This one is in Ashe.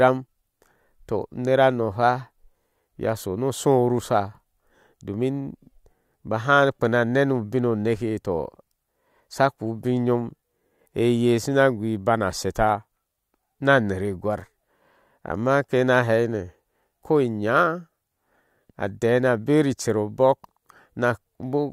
iram, toh iner hano lwa a sho nu oshu oprusha domin baha kpen neni ubin oeke toh sha kpeea` ubiŋ nyom eye a shuina a goh iban a sheta na nere gwar ama ime na hei ne ko inya a deeh na bere cer obɔɔk ubaku